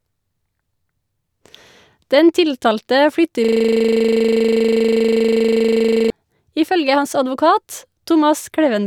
Den tiltalte , ifølge hans advokat, Thomas